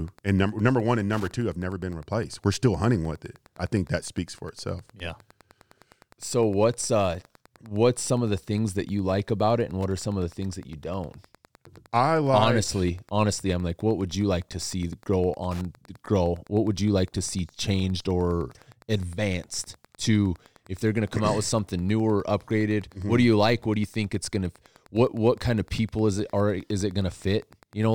and number number one and number two have never been replaced. We're still hunting with it. I think that speaks for itself. Yeah. So what's uh what's some of the things that you like about it and what are some of the things that you don't? I like honestly, honestly, I'm like, what would you like to see grow on grow? What would you like to see changed or advanced to if they're going to come out with something newer, upgraded? Mm-hmm. What do you like? What do you think it's going to? What what kind of people is it? Are is it going to fit? You know,